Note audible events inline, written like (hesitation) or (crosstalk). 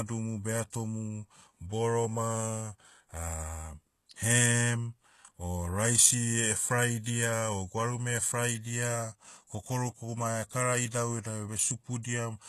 benadumu beatomu, boroma, (hesitation) ham, o raisi (hesitation) fraidia o gwarume (hesitation) fraidia, kokoroku ma ekara idauidau ev esupudiam.